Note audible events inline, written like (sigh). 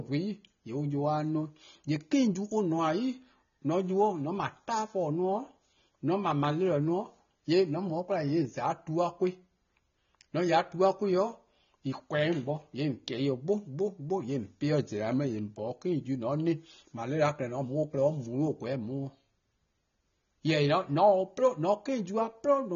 gweh or 'i :yee' on :ya-or 'de a 'na-or-'. :yee' 'kejuice on :nmor-' 'yi, :mor :on ya-or 'de :mor :on 'ble typhus 'i, :mor :on 'ble malaria 'i, :yee' :mor :on mu 'de 'kwla :yee' :on :za 'de tu-a 'kon+, :mor :on :ya 'de tu-a 'kon+, :yee' :on pobo 'o en bo-dih :on chehn-dih dih 'gbo, 'gbo :on po-ih 'de :zolo-eh 'di :yee' :on po 'de kejuice, :mor :on 'na-or, malaria-a klehkpeh or :ne-a on, or mu, or :gweh mon-' dih. Jorwor: (hesitation) :mor :on ta-a 'kejuice-a 'plo